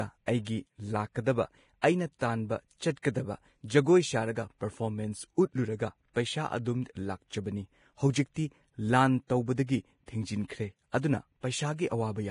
ꯑꯩꯒꯤ ꯂꯥꯛꯀꯗꯕ ꯑꯩꯅ ꯇꯥꯟꯕ ꯆꯠꯀꯗꯕ ꯖꯒꯣꯏ ꯁꯥꯔꯒ ꯄꯔꯐꯣꯃꯦꯟꯁ ꯎꯠꯂꯨꯔꯒ ꯄꯩꯁꯥ ꯑꯗꯨꯝ ꯂꯥꯛꯆꯕꯅꯤ ꯍꯧꯖꯤꯛꯇꯤ ꯂꯥꯟ ꯇꯧꯕꯗꯒꯤ ꯊꯤꯡꯖꯤꯟꯈ꯭ꯔꯦ ꯑꯗꯨꯅ ꯄꯩꯁꯥꯒꯤ ꯑꯋꯥꯕ